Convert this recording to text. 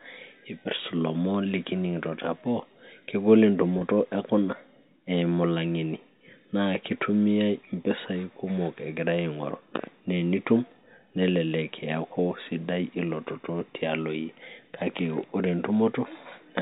ipirrt ilomon likining'ito teboo, kegol entumoto e kuna eimu ilang'eni naa kitumiay impisai kumok egiray aing'oru nee enitum nelelek eyaku sidai elototo tialo yie kake ore entumoto naa.